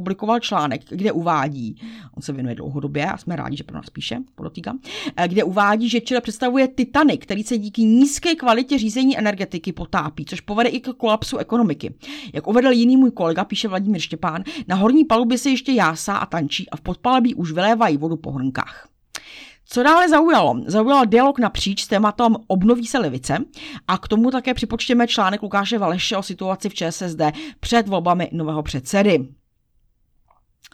publikoval článek, kde uvádí, on se věnuje dlouhodobě a jsme rádi, že pro nás píše, podotýkám, eh, kde uvádí, že čele představuje Titanic, který se díky nízké kvalitě řízení energetiky potápí, což povede i k kolapsu ekonomiky. Jak uvedl jiný můj kolega, píše Vladimír Štěpán, na horní palubě se ještě jásá a tančí a v podpalebí už vylévají vodu po hrnkách. Co dále zaujalo? Zaujal dialog napříč s tématem obnoví se levice a k tomu také připočtěme článek Lukáše Valeše o situaci v ČSSD před volbami nového předsedy. Uh,